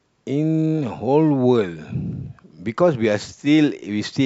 in whole world because we are still we still